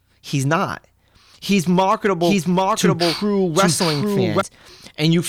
He's not. He's marketable to true wrestling fans. And you